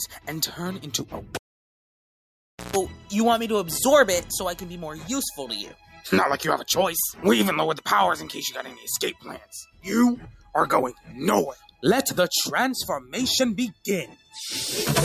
and turn into a you want me to absorb it so I can be more useful to you? Not like you have a choice. We even lowered the powers in case you got any escape plans. You are going nowhere. Let the transformation begin.